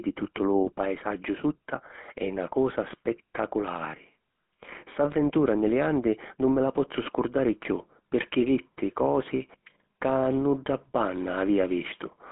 tuttu lu paesaggiu sutta, è na cosa spettaculari. Ss'avventura nni li Andi nun mi la pozzu scurdari chiù, pirchì vitti cosi ca a nudda banna avìa vistu,